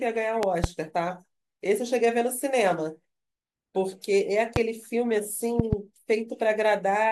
ia ganhar o Oscar, tá? Esse eu cheguei a ver no cinema. porque é aquele filme assim feito para agradar